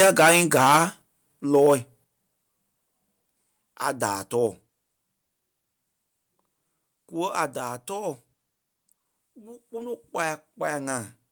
ya gaa í gáa nɔɔ̂i a daai tɔɔ. Kûɛ a daai tɔɔ wúru kpune kpaya kpaya ŋai